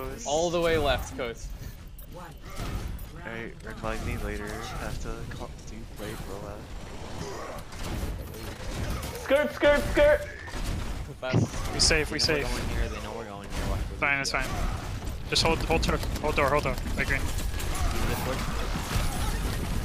left. All the way left coast. Alright, remind me later. Have to call, do play for left. Skirt, skirt, skirt. We safe. We safe. We're going here. They know we're going here. Fine. It's fine. Just hold, hold, hold door, hold door. I agree.